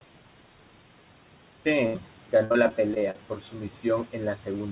Penn ganó la pelea por sumisión en la segunda